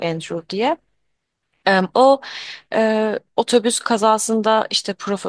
Andrew diye. Em, O e, otobüs kazasında işte prof-